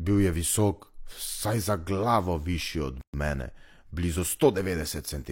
Bil je visok, vsaj za glavo višji od mene, blizu sto devetdeset